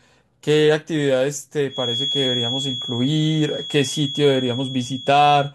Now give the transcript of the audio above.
¿Qué actividades te parece que deberíamos incluir? ¿Qué sitio deberíamos visitar?